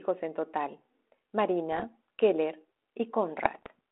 hijos en total: Marina, Keller y Konrad.